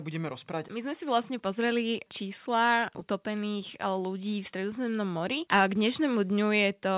budeme rozprávať. My sme si vlastne pozreli pozreli čísla utopených eh, ľudí v Stredozemnom mori a k dnešnému dňu je to